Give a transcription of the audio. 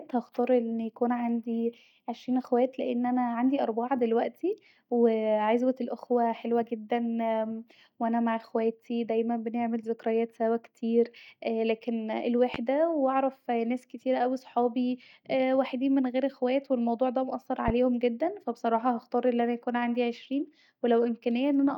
هختار أن يكون عندي عشرين اخوات لان انا عندي اربعه دلوقتي و عزوه الاخوه حلوه جدا وأنا مع اخواتي دايما بنعمل ذكريات سوا كتير اااا لاكن الوحده واعرف ناس كتير أوي صحابي وحيدين من غير اخوات ف الموضوع ده مأثر عليهم جدا بصراحه هختار أن انا يكون عندي اكتر من عشرين ولو في امكانيه